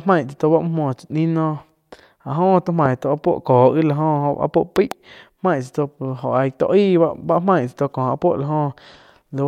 main tsá to muo muoh tsá ñiu noh áh toó main áh puoh kó jo áh puo paih main tsá toh óh aig tó aí báh main tsá to kó puoh la góh lau